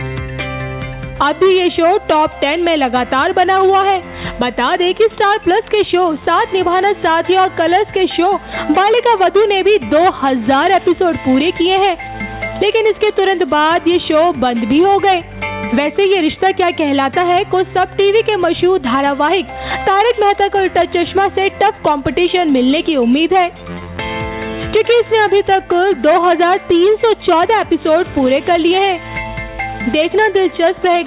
अभी ये show top ten में लगातार बना हुआ है बता दें कि स्टार प्लस के शो साथ निभाना साथी और कलर्स के शो बालिका वधु ने भी 2000 एपिसोड पूरे किए हैं लेकिन इसके तुरंत बाद ये शो बंद भी हो गए वैसे ये रिश्ता क्या कहलाता है को सब टीवी के मशहूर धारावाहिक तारक मेहता का उल्टा चश्मा से टफ कंपटीशन मिलने की उम्मीद है क्योंकि इसने अभी तक कुल 2314 एपिसोड पूरे कर लिए हैं देखना दिलचस्प रहेगा